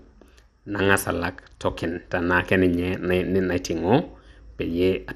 nang'asa alak token tenaa keninye naiting'o peyie